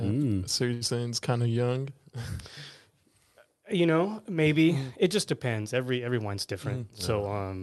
Mm. So you it's kind of young? you know, maybe mm. it just depends. Every everyone's different. Mm. So um,